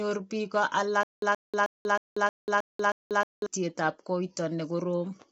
biko alak yaitietab koito ne korom.